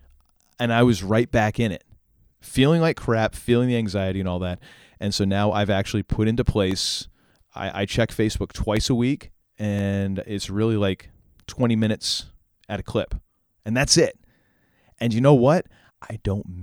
And I was right back in it, feeling like crap, feeling the anxiety and all that. And so now I've actually put into place, I, I check Facebook twice a week, and it's really like 20 minutes at a clip. And that's it. And you know what? I don't